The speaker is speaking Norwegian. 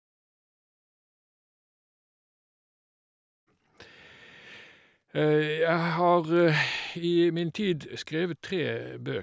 Jeg har i min tid skrevet tre